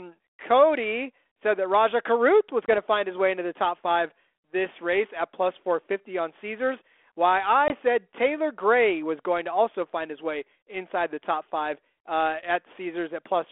Cody said that Rajah Caruth was to find his way into the top five this race at plus 450 on Caesars. Why I said Taylor Gray was going to also find his way inside the top five uh, at Caesars at plus